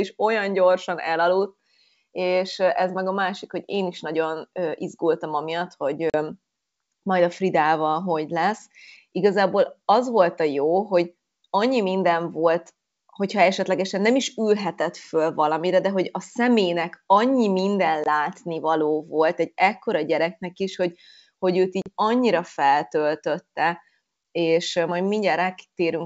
is olyan gyorsan elaludt, és ez meg a másik, hogy én is nagyon izgultam amiatt, hogy majd a Fridával hogy lesz. Igazából az volt a jó, hogy annyi minden volt, hogyha esetlegesen nem is ülhetett föl valamire, de hogy a szemének annyi minden látni való volt egy ekkora gyereknek is, hogy, hogy őt így annyira feltöltötte, és majd mindjárt rátérünk